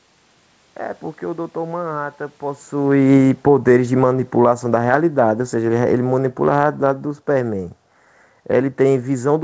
É, porque o Dr. Manhattan possui poderes de manipulação da realidade, ou seja, ele, ele manipula a realidade do Superman. Ele tem visão do